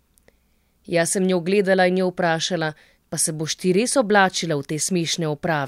Jaz sem njo gledala in jo vprašala: 'Pa se boš ti res oblačila v te smešne oprave?